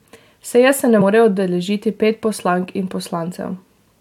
Seje se ne more udeležiti pet poslank in poslancev.